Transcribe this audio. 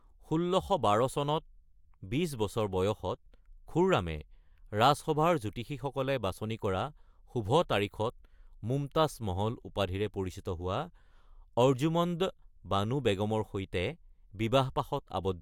১৬১২ চনত ২০ বছৰ বয়সত খুৰ্ৰামে ৰাজসভাৰ জ্যোতিষীসকলে বাছনি কৰা শুভ তাৰিখত মুমতাজ মহল উপাধিৰে পৰিচিত হোৱা অৰ্জুমন্দ বানু বেগমৰ সৈতে বিবাহপাশত আবদ্ধ